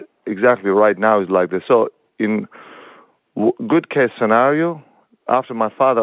exactly right now is like this. So in w- good case scenario, after my father,